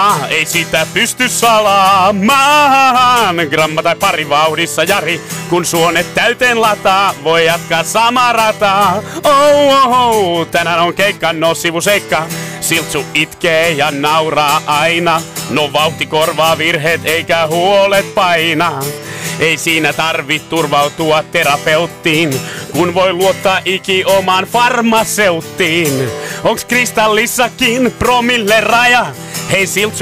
ei sitä pysty salaamaan. Gramma tai pari vauhdissa Jari, kun suone täyteen lataa, voi jatkaa sama rataa. Oh, oh, oh. tänään on keikka, no sivuseikka. Siltsu itkee ja nauraa aina, no vauhti korvaa virheet eikä huolet paina. Ei siinä tarvi turvautua terapeuttiin, kun voi luottaa iki omaan farmaseuttiin. Onks kristallissakin promille raja? Hei siltsu,